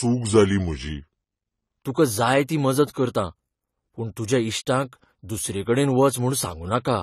चूक जाली म्हजी. तुका जाय ती मजत करतां. पूण तुज्या इश्टांक दुसरेकडेन वच म्हूण सांगनााका,